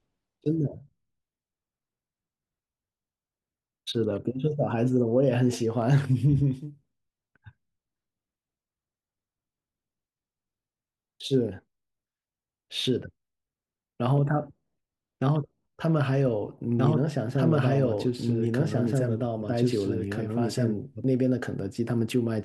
真的。是的，别说小孩子了，我也很喜欢。是是的，然后他，然后他们还有，你能想象得到吗？就是可能你在美国待久了，你会发现那边的肯德基他们就卖